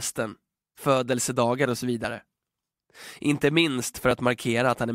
födelsedagar och så vidare. Inte minst för att markera att han är